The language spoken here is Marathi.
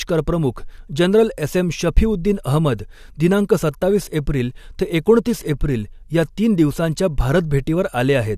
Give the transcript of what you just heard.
लष्करप्रमुख जनरल एसएम शफीऊद्दीन अहमद दिनांक सत्तावीस एप्रिल ते एकोणतीस एप्रिल या तीन दिवसांच्या भारतभेटीवर आले आहेत.